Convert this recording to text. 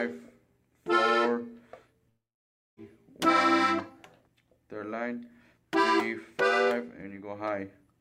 one. Third line three five and you go high